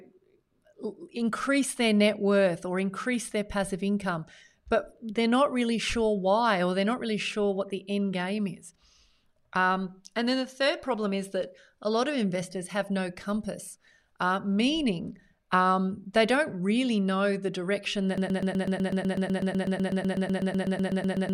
increase their net worth or increase their passive income, but they're not really sure why or they're not really sure what the end game is. Um, and then the third problem is that a lot of investors have no compass, uh, meaning um, they don't really know the direction that